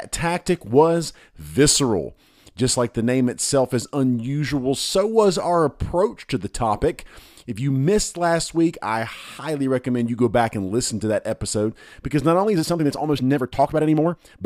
tactic was visceral. Just like the name itself is unusual, so was our approach to the topic. If you missed last week, I highly recommend you go back and listen to that episode because not only is it something that's almost never talked about anymore, but